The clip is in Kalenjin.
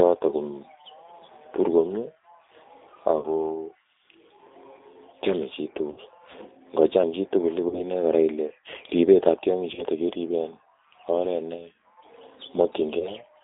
yoto komyee, kobur komyee ako chome chitugul, ngocham chitugul ko inoe kora kole ribet ab tiong'ichoto keribe en oret nemonkyingen